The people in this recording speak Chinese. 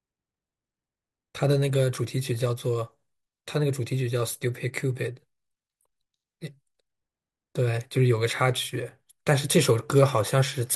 它的那个主题曲叫做，它那个主题曲叫《Stupid Cupid》。对，就是有个插曲，但是这首歌好像是